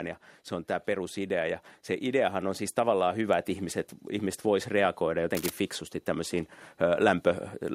ja se on tämä perusidea. Ja se ideahan on siis tavallaan hyvä, että ihmiset, ihmiset vois reagoida jotenkin fiksusti tämmöisiin lämpö-